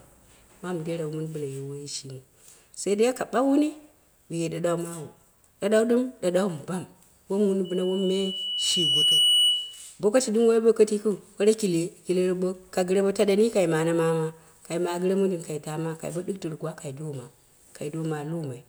mumu dera wooi mɨn bina ye woyi shimiu, sai dai ka ɓau wuni wu ye ɗaɗau mawu. Daɗau ɗɨm ɗaɗau mɨ bam, woi min bina wom me shi gotou, bo oki ɗɨm woi bokati yikiu ka ra ambo kile, kile loɓok bo ka taɗe kai mana mama kai ma gire mondir ka tamma ka ɗɨ huru gwa dooma kai ma doo luumai